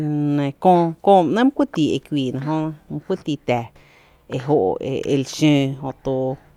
Nɇ kö, köö ba ‘néé’ my kuyy tii e kuiina jö, mý kuy tii tⱥⱥ e jö e lo xǿǿ, jöto